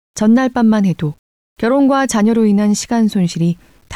전날 밤만 해도 결혼과 자녀로 인한 시간 손실이